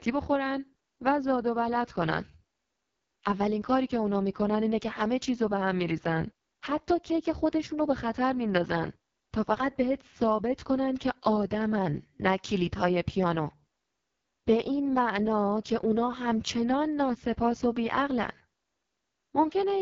بخورن و زاد و ولد کنن اولین کاری که اونا میکنن اینه که همه چیزو به هم میریزن حتی کیک خودشونو به خطر میندازن تا فقط بهت ثابت کنن که آدمن نه کلیدهای پیانو به این معنا که اونا همچنان ناسپاس و بیعقلن ممکنه